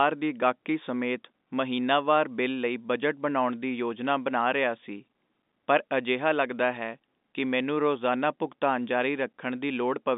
ਦੀ ਗਾਹਕੀ ਸਮੇਤ ਮਹੀਨਾਵਾਰ ਬਿੱਲ ਲਈ ਬਜਟ ਬਣਾਉਣ ਦੀ ਯੋਜਨਾ ਬਣਾ ਰਿਹਾ ਸੀ, ਪਰ ਅਜਿਹਾ ਲਗਦਾ ਹੈ ਕਿ ਮੈਨੂੰ ਰੋਜ਼ਾਨਾ ਭੁਗਤਾਨ ਜਾਰੀ ਰੱਖਣ ਦੀ ਲੋੜ